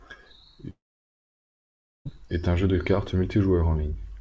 est un jeu de cartes multijoueurs en ligne.